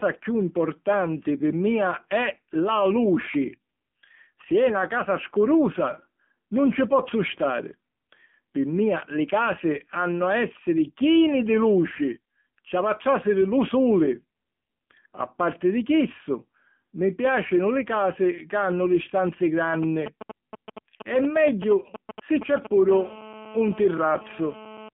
chiù importanti pi mia è la luci. Si è na casa scurusa, nun ci pozzu stari. Pi mia li casi hannu a èssiri chini di luci, ci havi a tràsiri lu suli. A parti di chissu, mi piàcinu li casi ca hannu li stanzi granni e megghiu si c'è puru un tirrazzu.